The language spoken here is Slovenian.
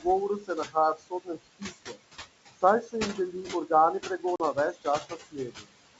pogovorov se nahaja v sodnem spisu, saj so jim bili organi pregona ves čas na sledi.